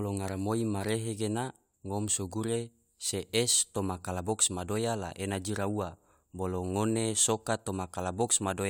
ngaramoi marehe gena ngom so gure se es toma kalabox madoya la ena jira ua, bolo ngone soka toma kolobox madoya